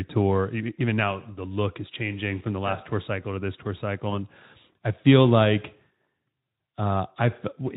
tour. Even now, the look is changing from the last tour cycle to this tour cycle, and I feel like. Uh,